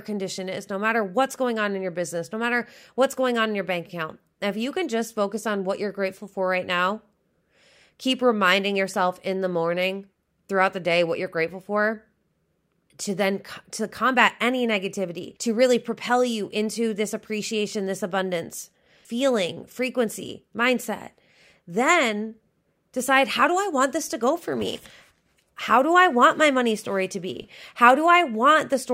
condition is, no matter what's going on in your business, no matter what's going on in your bank account, if you can just focus on what you're grateful for right now, keep reminding yourself in the morning, throughout the day, what you're grateful for to then to combat any negativity to really propel you into this appreciation this abundance feeling frequency mindset then decide how do i want this to go for me how do I want my money story to be? How do I want the story